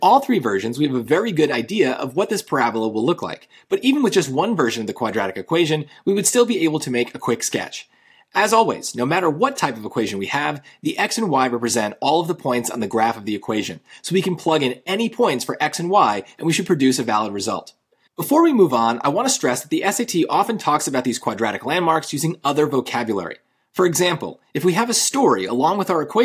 all three versions, we have a very good idea of what this parabola will look like, but even with just one version of the quadratic equation, we would still be able to make a quick sketch. As always, no matter what type of equation we have, the x and y represent all of the points on the graph of the equation, so we can plug in any points for x and y and we should produce a valid result. Before we move on, I want to stress that the SAT often talks about these quadratic landmarks using other vocabulary. For example, if we have a story along with our